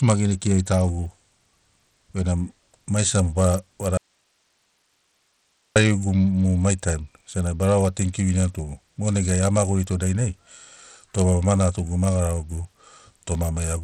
asima gene kiragitagogu benamo maigesina bara vada varigu mm- mu mai taim benamo barau a tanikiu viniani tum o negai a magurito dainai toma ma natugu ma garagogu toma mai a